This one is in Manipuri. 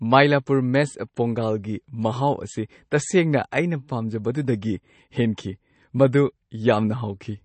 ꯃꯥꯏꯂꯥꯄꯨꯔ ꯃꯦꯁ ꯄꯣꯡꯒꯜꯒꯤ ꯃꯍꯥꯎ ꯑꯁꯤ ꯇꯁꯦꯡꯅ ꯑꯩꯅ ꯄꯥꯝꯖꯕꯗꯨꯗꯒꯤ ꯍꯦꯟꯈꯤ꯫ ꯃꯗꯨ ꯌꯥꯝꯅ ꯍꯥꯎꯈꯤ꯫